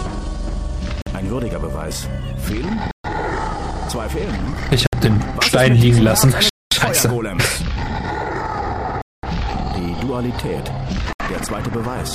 Ein würdiger Beweis. Fehlen? Zwei fehlen. Ne? Ich habe den Was Stein liegen lassen. Scheiße. Die Dualität. Der zweite Beweis.